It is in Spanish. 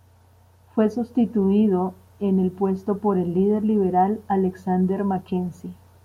Fue sustituido en el puesto por el líder liberal Alexander Mackenzie.